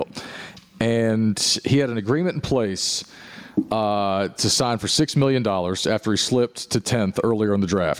And he had an agreement in place uh, to sign for six million dollars after he slipped to tenth earlier in the draft,